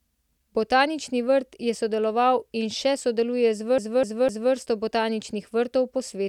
Botanični vrt je sodeloval in še sodeluje z vrsto botaničnih vrtov po